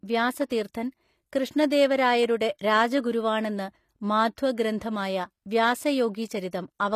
വ്യാസതീർത്ഥന്‍ കൃഷ്ണദേവരായരുടെ രാജഗുരുവാണെന്ന് മാധ്വ ഗ്രന്ഥമായ വ്യാസയോഗിചരിതം